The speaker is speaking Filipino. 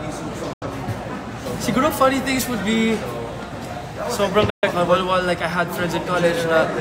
Siguro funny things would be sobrang nagpakawalwal. Like, I had friends in college na,